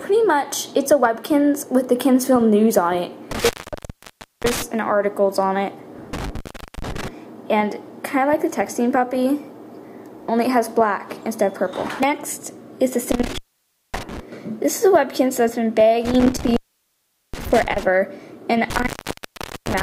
pretty much it's a Webkinz with the Kinzville news on it. and articles on it. And kind of like the texting puppy, only it has black instead of purple. Next is the This is a Webkinz that's been begging forever. And